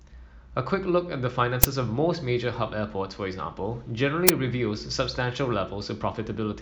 a quick look at the finances of most major hub airports for example generally reveals substantial levels of profitability